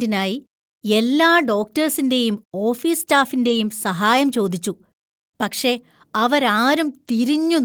എല്ലാ ഡോക്ടേഴ്സിന്‍റെയും ഓഫീസ് സ്റ്റാഫിന്‍റെയും സഹായം ചോദിച്ചു. പക്ഷേ അവരാരും തിരിഞ്ഞു